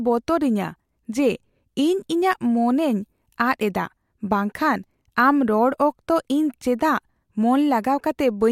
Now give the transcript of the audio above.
ᱵᱚᱛᱚᱨ ᱟᱹᱧᱟᱹ ᱡᱮ ᱤᱧ ᱤᱧᱟᱹᱜ ᱢᱚᱱᱮᱧ ᱟᱫ ᱮᱫᱟ, ᱵᱟᱝᱠᱷᱟᱱ, ᱟᱢ ᱨᱚᱲ ᱚᱠᱛᱚ ᱤᱧ ᱪᱮᱫᱟᱜ ᱢᱚᱱ ᱞᱟᱜᱟᱣ ᱠᱟᱛᱮ ᱵᱟᱹᱧ